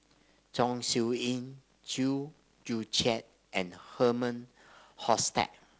Chong Siew Ying Chew Joo Chiat and Herman Hochstadt